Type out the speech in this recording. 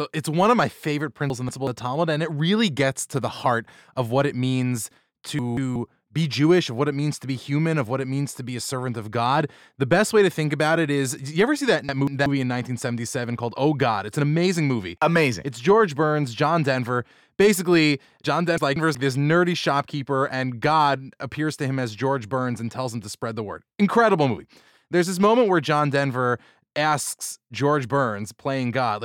it's one of my favorite principles in the Talmud, and it really gets to the heart of what it means to be Jewish, of what it means to be human, of what it means to be a servant of God. The best way to think about it is you ever see that that movie in 1977 called Oh God? It's an amazing movie. Amazing. It's George Burns, John Denver. Basically, John Denver's like this nerdy shopkeeper and God appears to him as George Burns and tells him to spread the word. Incredible movie. There's this moment where John Denver asks George Burns, playing God,